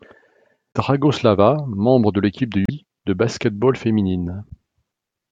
Dragoslava, membre de l'équipe de Yougoslavie de basket ball féminine.